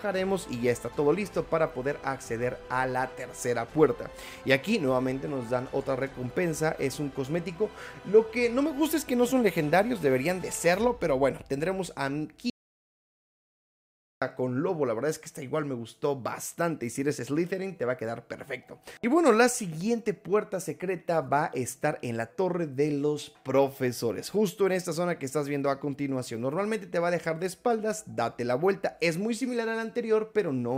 bajaremos y ya está todo listo para poder acceder a la tercera puerta. Y aquí nuevamente nos dan otra recompensa, es un cosmético. Lo que no me gusta es que no son legendarios, deberían de serlo, pero bueno, tendremos aquí con lobo. La verdad es que esta igual me gustó bastante y si eres Slytherin te va a quedar perfecto. Y bueno, la siguiente puerta secreta va a estar en la torre de los profesores, justo en esta zona que estás viendo a continuación. Normalmente te va a dejar de espaldas, date la vuelta. Es muy similar al anterior, pero no